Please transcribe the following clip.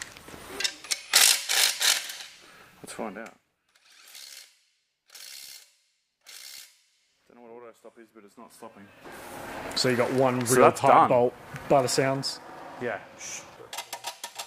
Let's find out. Don't know what auto stop is, but it's not stopping. So you got one real so tight done. bolt by the sounds. Yeah.